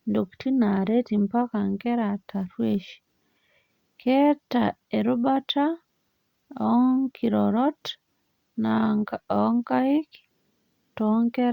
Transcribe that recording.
intokitin naaret mpaka nkera tarruesh. Keeta erubata oonkirorrot oonkaik toonkera